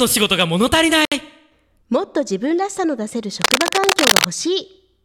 の仕事が物足りないもっと自分らしさの出せる職場環境が欲しい